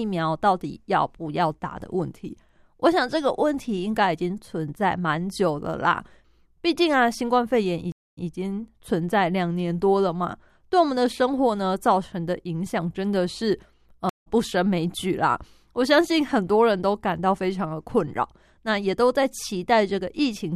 苗到底要不要打的问题。我想这个问题应该已经存在蛮久了啦。毕竟啊，新冠肺炎已经存在两年多了嘛，对我们的生活呢造成的影响真的是呃不胜枚举啦。我相信很多人都感到非常的困扰，那也都在期待这个疫情